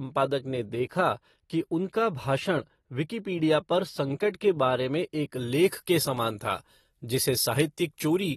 संपादक ने देखा कि उनका भाषण विकिपीडिया पर संकट के बारे में एक लेख के समान था, जिसे साहित्यिक चोरी